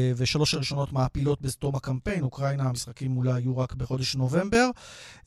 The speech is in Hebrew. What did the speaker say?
ושלוש הראשונות מעפילות בתום הקמפיין. אוקראינה, המשחקים מולה שלה לא יהיו רק בחודש נובמבר.